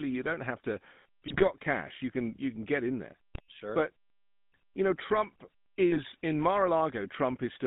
you don't have to, if you've got cash, you can, you can get in there. Sure. But, you know, Trump is in Mar a Lago, Trump is still